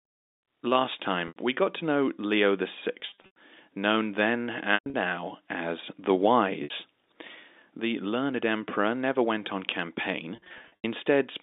Last time, we got to know Leo VI, known then and now as the Wise. The learned emperor never went on campaign, instead,